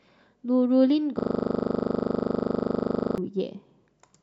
Lu Rulin Zhuye